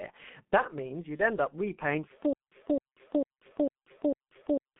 That means you'd end up repaying 4%